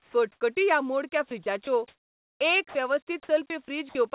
कटकटी ह्या मोडक्या फ्रिजाच्यो. एक वेवस्थीत चलपी फ्रीज घेवपाक